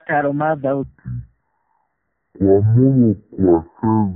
mataro ma-thauti, kũamũrwo kwa Seth